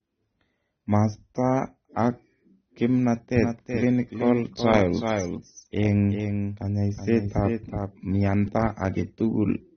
masta ap kimnatet clinical trials eng kanyaiseet ab myanta age tugul